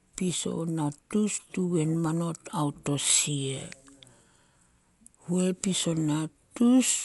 huepis o natus tuwen o manot ao tosia, huepis o natus